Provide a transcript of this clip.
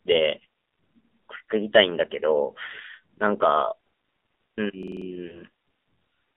て、作りたいんだけど、なんか、うーん、